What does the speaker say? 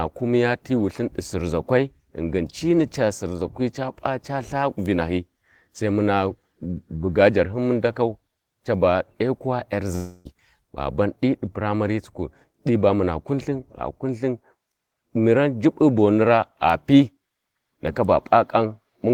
kumiya ti Wulhin di Sirʒakwai ghingi cinica Suiʒakwi ca p’a ca ltha vinahi Sai muna baga jashin mun ndakau caba ECWA ‘yar Zaki gha bun di du primary school di ba muna kun Ihiu mira Jiɓɓi boni raa gha pi ghi ndaka ba p’a ƙan ghi